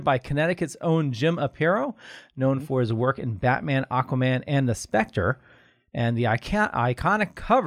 by Connecticut's own Jim Aparo, known mm-hmm. for his work in Batman, Aquaman, and The Spectre and the icon- iconic